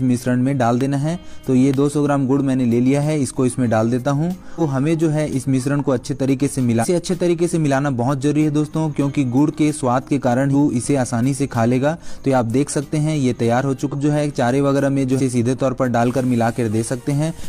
मिश्रण में डाल देना है तो ये 200 ग्राम गुड़ मैंने ले लिया है इसको इसमें डाल देता हूँ हमें जो है इस मिश्रण को अच्छे तरीके से मिलाना इसे अच्छे तरीके से मिलाना बहुत ज़रूरी है दोस्तों क्योंकि गुड़ के स्वाद के कारण पशु इसे आसानी से खा लेगा तो आप देख सकते हैं ये तैयार हो चुका आप जो है चारे वगैरह में जो इसे सीधे तौर पर डालकर मिलाकर दे सकते हैं